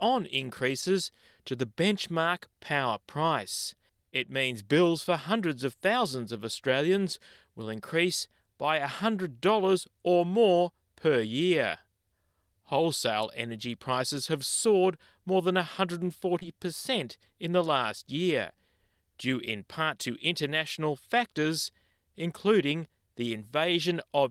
on increases to the benchmark power price. It means bills for hundreds of thousands of Australians will increase by $100 or more per year. Wholesale energy prices have soared more than 140% in the last year, due in part to international factors, including the invasion of